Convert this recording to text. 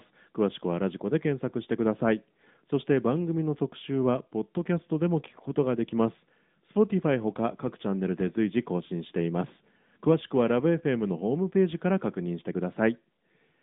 す。詳しくはラジコで検索してください。そして番組の特集はポッドキャストでも聞くことができます Spotify ほか各チャンネルで随時更新しています詳しくはラブ f m のホームページから確認してください